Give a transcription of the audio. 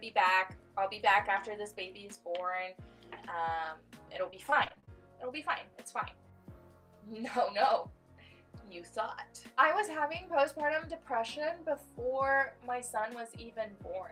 be back. I'll be back after this baby is born. Um, it'll be fine. It'll be fine. It's fine. No, no. You thought I was having postpartum depression before my son was even born.